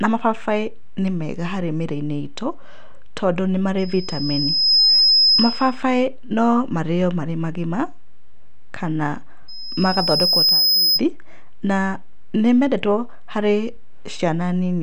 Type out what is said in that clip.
na mababaĩ nĩ mega harĩ mĩrĩ-inĩ itũ, tondũ nĩ marĩ vitamin. Mababaĩ no marĩo marĩ magima kana magathondekwo ta njuithi na nĩ mendetwo harĩ ciana nini